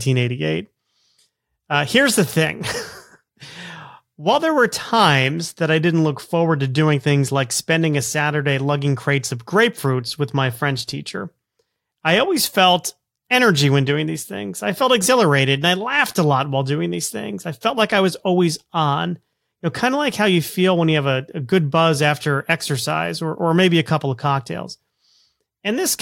1988. Uh, here's the thing. While there were times that I didn't look forward to doing things like spending a Saturday lugging crates of grapefruits with my French teacher, I always felt energy when doing these things. I felt exhilarated and I laughed a lot while doing these things. I felt like I was always on. You know, kind of like how you feel when you have a, a good buzz after exercise or or maybe a couple of cocktails. And this